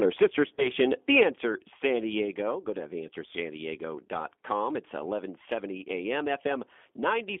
our sister station, The Answer San Diego. Go to theanswersandiego.com. It's 1170 a.m., FM